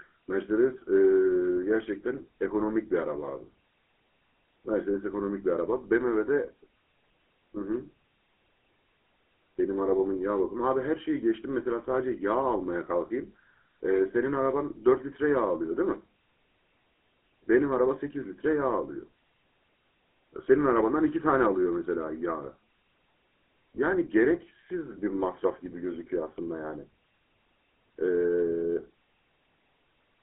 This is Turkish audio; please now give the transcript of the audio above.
Mercedes e, gerçekten ekonomik bir araba abi. Mercedes ekonomik bir araba. BMW'de hı hı, benim arabamın yağ bakımı. Abi her şeyi geçtim. Mesela sadece yağ almaya kalkayım. E, senin araban 4 litre yağ alıyor değil mi? Benim araba 8 litre yağ alıyor. Senin arabandan iki tane alıyor mesela yağı. Yani gereksiz bir masraf gibi gözüküyor aslında yani. Ee,